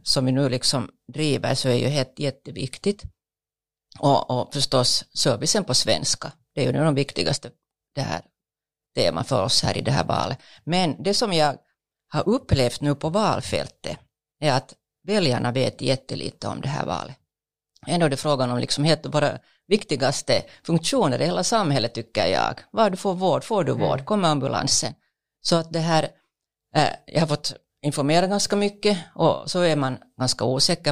som vi nu liksom driver så är ju jätteviktigt. Och, och förstås servicen på svenska, det är ju det viktigaste det här tema för oss här i det här valet. Men det som jag har upplevt nu på valfältet är att väljarna vet jättelite om det här valet. Ändå är det frågan om liksom helt bara viktigaste funktioner i hela samhället tycker jag. Var du får vård, får du mm. vård, kommer ambulansen. Så att det här, eh, jag har fått informera ganska mycket och så är man ganska osäker